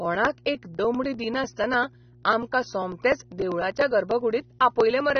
कोणाक एक दमडी दिनासतना आमकां सोमतेंच देवळाच्या गर्भकुडींत आपयले